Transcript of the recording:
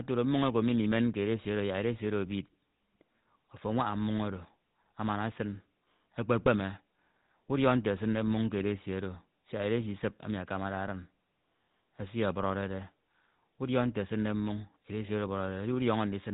otudo mmoñ eken mii imimeuke edesi oro kikañ yak edesie oro ebid afo anwaña mmoñ edi anwaña esin, ekpekpeme, udiọk nte esinde mmoñ ke edesi oro siak edesi isip emi akamade adin esibọburọnede udiọk nte esinde mmoñ edesi oro iyeburọde edi udiọñọ nte esinde